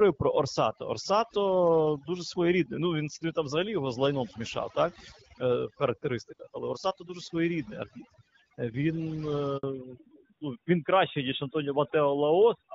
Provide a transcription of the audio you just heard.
про Орсато. Орсато дуже своєрідний. Ну, він, він там взагалі його з лайном змішав, так? Е, в характеристиках. Але Орсато дуже своєрідний арбітр. Е, він е, ну, він краще, ніж Антоніо Матео Лаос,